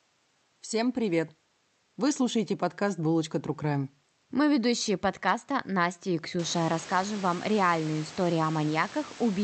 Всем привет! Вы слушаете подкаст «Булочка True Crime». Мы ведущие подкаста Настя и Ксюша расскажем вам реальные истории о маньяках,